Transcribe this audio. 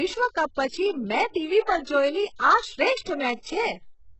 વિશ્વ કપ પછી મેં ટીવી પર જોયેલી આ શ્રેષ્ઠ મેચ છે.